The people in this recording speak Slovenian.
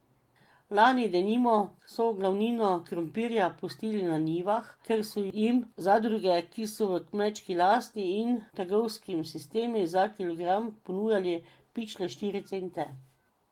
Lani denimo so glavnino krompirja pustili na njivah, ker so jim zadruge, ki so v kmečki lasti, in trgovski sistemi za kilogram ponujali pičle štiri cente.